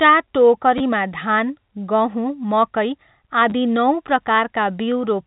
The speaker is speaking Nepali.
टोकरीमा धान, गहुँ, मकै आदि नौ प्रकारका बीउ